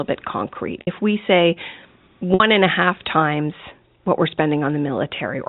bit concrete, if we say one and a half times what we're spending on the military,